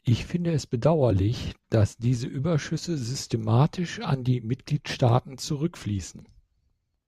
Ich finde es bedauerlich, dass diese Überschüsse systematisch an die Mitgliedstaaten zurückfließen.